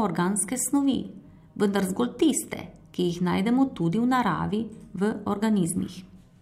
organske snovi, vendar zgolj tiste, ki jih najdemo tudi v naravi v organizmih.